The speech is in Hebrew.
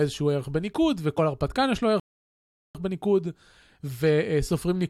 איזשהו ערך בניקוד, וכל הרפתקן יש לו ערך בניקוד, וסופרים